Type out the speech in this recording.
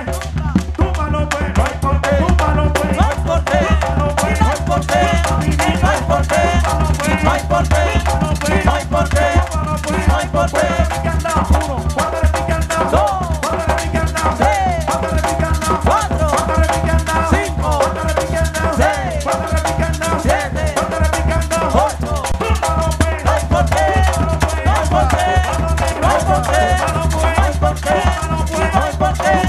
pues, ay, por